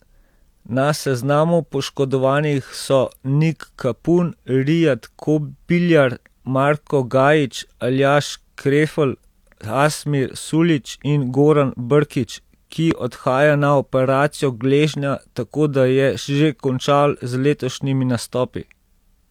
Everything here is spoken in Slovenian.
Na seznamu poškodovanih so Nik Kapun, Rijad Kobiljar, Marko Gajić, Aljaž Krefl, Asmir Suljić in Goran Brkić, ki odhaja na operacijo gležnja, tako da je že končal z letošnjimi nastopi.